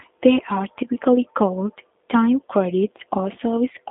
They are typically called "time credits" or "service